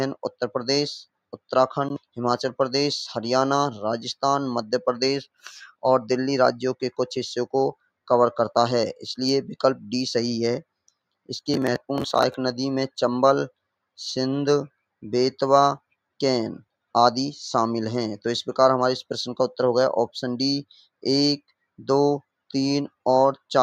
ग्रहण उत्तर प्रदेश उत्तराखंड हिमाचल प्रदेश हरियाणा राजस्थान मध्य प्रदेश और दिल्ली राज्यों के कुछ हिस्सों को कवर करता है इसलिए विकल्प डी सही है इसकी महत्वपूर्ण सहायक नदी में चंबल सिंध बेतवा कैन आदि शामिल हैं तो इस प्रकार हमारे इस प्रश्न का उत्तर हो गया ऑप्शन डी एक दो तीन और